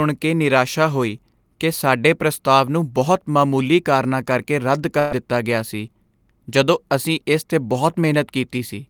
ਕੇ ਨਿਰਾਸ਼ਾ ਹੋਈ ਕਿ ਸਾਡੇ ਪ੍ਰਸਤਾਵ ਨੂੰ ਬਹੁਤ ਮਾਮੂਲੀ ਕਾਰਨਾਂ ਕਰਕੇ ਰੱਦ ਕਰ ਦਿੱਤਾ ਗਿਆ ਸੀ ਜਦੋਂ ਅਸੀਂ ਇਸ 'ਤੇ ਬਹੁਤ ਮਿਹਨਤ ਕੀਤੀ ਸੀ।